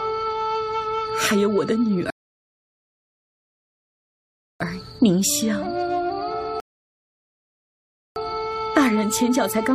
还有我的女儿宁香，大人前脚才刚